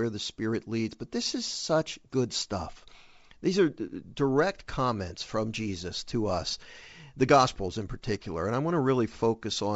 where the Spirit leads. But this is such good stuff. These are d- direct comments from Jesus to us, the Gospels in particular. And I want to really focus on